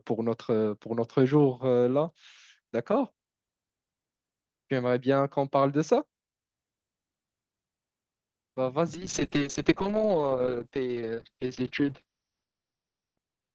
pour notre, pour notre jour euh, là. D'accord? J'aimerais bien qu'on parle de ça. Bah, vas-y, c'était, c'était comment euh, tes, euh, tes études?